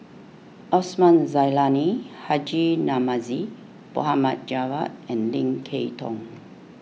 Osman Zailani Haji Namazie Mohd Javad and Lim Kay Tong